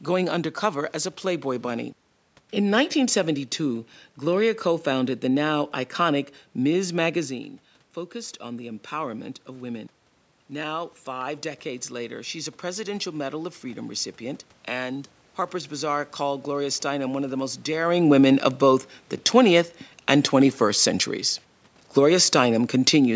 going undercover as a Playboy bunny. In 1972, Gloria co founded the now iconic Ms. Magazine, focused on the empowerment of women. Now, five decades later, she's a Presidential Medal of Freedom recipient, and Harper's Bazaar called Gloria Steinem one of the most daring women of both the 20th and 21st centuries. Gloria Steinem continues